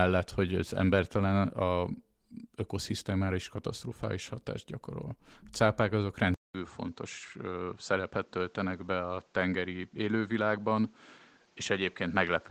amellett, hogy ez embertelen, a ökoszisztémára is katasztrofális hatást gyakorol. A cápák azok rendkívül fontos ö, szerepet töltenek be a tengeri élővilágban, és egyébként meglepően